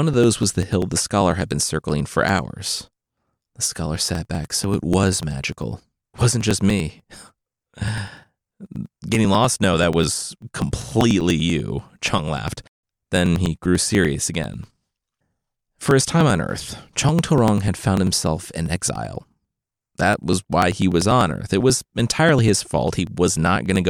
one of those was the hill the scholar had been circling for hours. The scholar sat back, so it was magical. It wasn't just me. Getting lost? No, that was completely you, Chong laughed. Then he grew serious again. For his time on Earth, Chong Torong had found himself in exile, that was why he was on Earth. It was entirely his fault. He was not going to